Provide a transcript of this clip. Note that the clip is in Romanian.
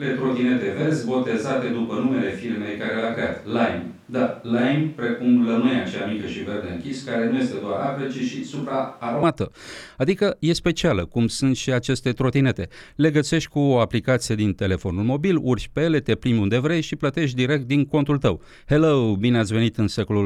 trotinete verzi botezate după numele firmei care le a creat, Lime. Da, lime, precum lămâia cea mică și verde închis, care nu este doar acră, ci și supraaromată. Adică e specială, cum sunt și aceste trotinete. Le găsești cu o aplicație din telefonul mobil, urci pe ele, te primi unde vrei și plătești direct din contul tău. Hello Hello! Bine ați venit în secolul